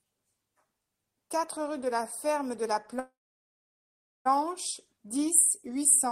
quatre rue de la Ferme de la Planche, dix, huit cents,